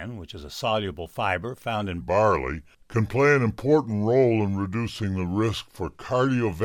which is a soluble fiber found in barley, can play an important role in reducing the risk for cardiovascular